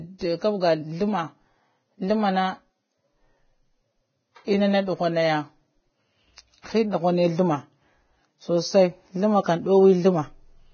kubgha ghlumma, ghlumma na, ina na nugha nayə hənə nughanə ghluma so sai ghlumma kam maɗuwə ghlumma